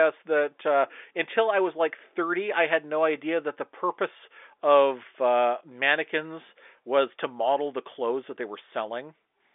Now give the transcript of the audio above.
that uh, until I was like 30, I had no idea that the purpose of uh, mannequins was to model the clothes that they were selling.